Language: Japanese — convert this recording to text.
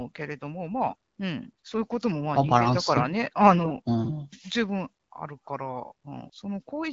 うけれども、うん、まあ、うん、そういうこともまあ人間だからね、あの、うん、十分あるから、うん、その行為